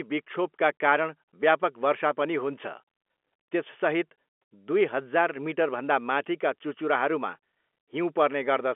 विक्षोभका कारण व्यापक वर्षा पनि हुन्छ, त्यससहित दुई हजार मिटरभन्दा माथिका चुचुराहरूमा हिउँ पर्ने गर्दछ।